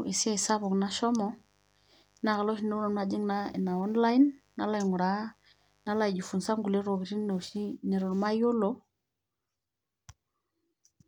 esiai sapuk nashomo, naa kalo ooshi nanu ajing' naa iina online nalo aing'uraa, nalo aijifunza kulie tokitin ooshi neton mayiolo silence.